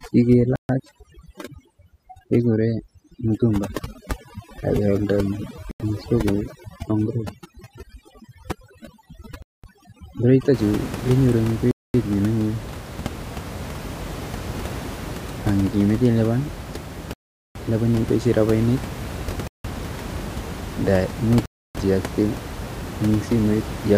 chi kikelach kekuree mtumba, ak keoldoi in sokoit chepa ngoroi, ngoroik chutachu kenyuru in peit nemi ng'weny ,ang kimeche ilapi ilipani ipaishe rabinik nda much iakte ing simeit